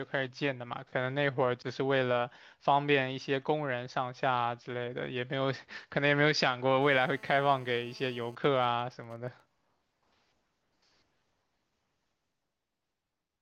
开始建的嘛，可能那会儿只是为了方便一些工人上下啊之类的，也没有，可能也没有想过未来会开放给一些游客啊什么的。